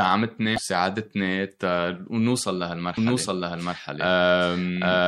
دعمتني وساعدتني ونوصل لهالمرحله